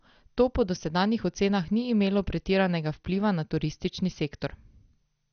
to po dosedanjih ocenah ni imelo pretiranega vpliva na turistični sektor.